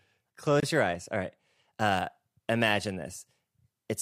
close your eyes. All right. Uh, imagine this it's